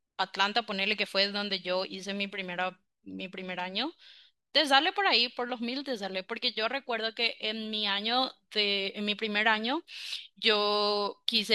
Atlanta, ponerle que fue donde yo hice mi primera, mi primer año, te sale por ahí, por los mil te sale, porque yo recuerdo que en mi año de, en mi primer año, Yo quise